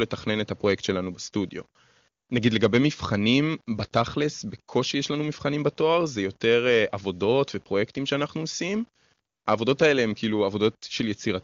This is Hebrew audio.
לתכנן את הפרויקט שלנו בסטודיו. נגיד לגבי מבחנים בתכלס בקושי יש לנו מבחנים בתואר זה יותר אה, עבודות ופרויקטים שאנחנו עושים. העבודות האלה הן כאילו עבודות של